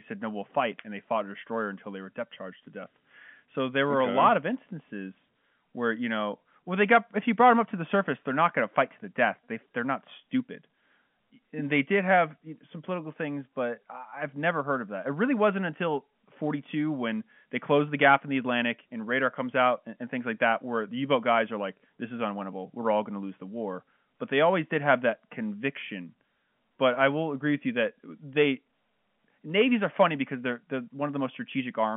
said, No, we'll fight. And they fought a destroyer until they were depth charged to death. So there were okay. a lot of instances where, you know, well, they got if you brought them up to the surface, they're not going to fight to the death. They they're not stupid. And they did have some political things, but I've never heard of that. It really wasn't until 42 when they closed the gap in the Atlantic and radar comes out and, and things like that, where the U boat guys are like, this is unwinnable. We're all going to lose the war. But they always did have that conviction. But I will agree with you that they navies are funny because they're they're one of the most strategic